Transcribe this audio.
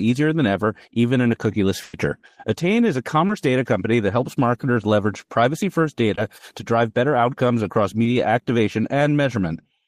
easier than ever, even in a cookieless future. Attain is a commerce data company that helps marketers leverage privacy first data to drive better outcomes across media activation and measurement.